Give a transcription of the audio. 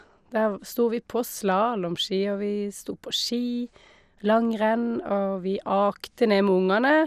Der v stod vi på slalåmski, og vi stod på ski, langrenn, og vi akte ned med ungene.